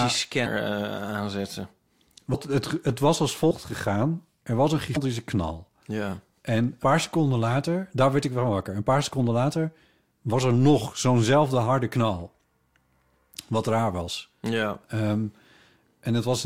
scanner uh, eh, aanzetten? Wat, het, het was als volgt gegaan. Er was een gigantische knal. Ja. En een paar seconden later, daar werd ik wel wakker. Een paar seconden later was er nog zo'nzelfde harde knal. Wat raar was. Ja. Ehm, en het was